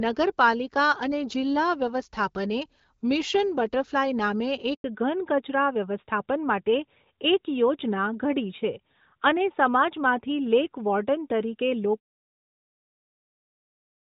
નગરપાલિકા અને જિલ્લા વ્યવસ્થાપને મિશન બટરફ્લાય નામે એક ઘન કચરા વ્યવસ્થાપન માટે એક યોજના ઘડી છે અને સમાજમાંથી લેક વોર્ડન તરીકે લોકોની નિમણૂક કરી છે